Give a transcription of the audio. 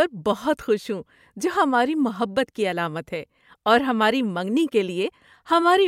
پر بہت خوش ہوں جو ہماری محبت کی علامت ہے اور ہماری منگنی کے لیے ہماری